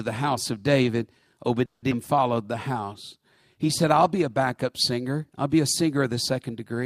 the house of David, Obadiah followed the house. He said, I'll be a backup singer. I'll be a singer of the second degree.